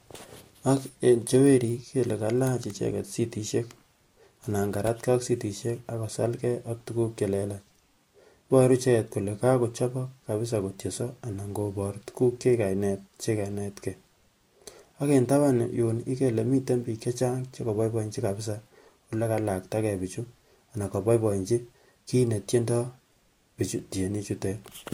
ak cheweriik ikere ile kalach icheket sitisiek anan karatkee ak sitisiek ak kosalgee ak tukuk chelelach iboru icheket kole kakochobok kabisa kotienso anan kobor tukuk chekainet chekainetkee ak en taban yuun ikere ile miten biik chechang chekoboboinji kabisa yekalaktkakei bichu anan koboiboinji kit netyendoo bichu tienik chutet